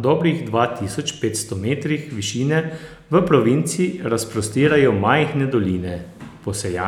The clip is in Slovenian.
dobrih dva tisoč petsto metrih višine v provinci razprostirajo majhne doline, posejane